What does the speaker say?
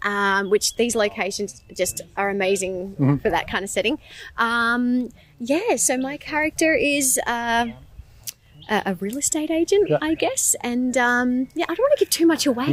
um, which these locations just are amazing mm -hmm. for that kind of setting. Um, yeah, so my character is... Uh, a, real estate agent, yeah. I guess. And um, yeah, I don't want to give too much away.